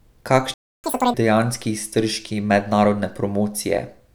Kakšni so torej dejanski iztržki mednarodne promocije?